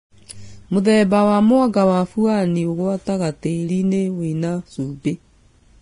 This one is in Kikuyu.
Mũthema wa mwanga wa buani ũgwataga tĩĩri-inĩ wĩna cumbĩ